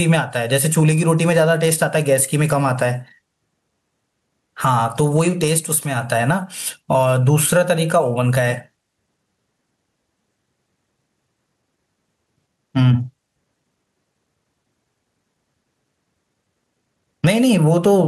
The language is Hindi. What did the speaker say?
में आता है जैसे चूल्हे की रोटी में ज्यादा टेस्ट आता है गैस की में कम आता है हाँ तो वही टेस्ट उसमें आता है ना और दूसरा तरीका ओवन का है हम्म नहीं नहीं वो तो